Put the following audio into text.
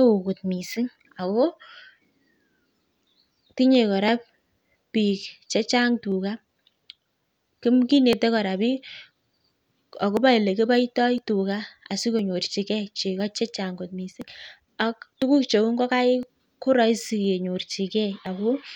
neo kot mising ako tinyei kora biik chechang tuga. Kinete kora biik akobo ole kiboitoi tuga asikonyorchigei cheko chechang kot mising. Ak tukuk cheu ngokaik ko raisi kenyorchigei ako